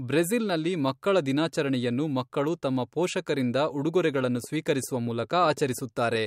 ಬ್ರೆಜಿ಼ಲ್ನಲ್ಲಿ, ಮಕ್ಕಳ ದಿನಾಚರಣೆಯನ್ನು ಮಕ್ಕಳು ತಮ್ಮ ಪೋಷಕರಿಂದ ಉಡುಗೊರೆಗಳನ್ನು ಸ್ವೀಕರಿಸುವ ಮೂಲಕ ಆಚರಿಸುತ್ತಾರೆ.